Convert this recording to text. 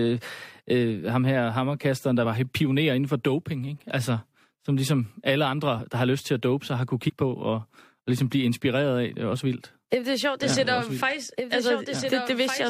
øh, ham her, hammerkasteren, der var pioner inden for doping, ikke? Altså, som ligesom alle andre, der har lyst til at dope sig, har kunne kigge på og og ligesom blive inspireret af. Det er også vildt. Jamen, det er sjovt. Det ja. sætter faktisk... Altså, det, det vidste jeg jo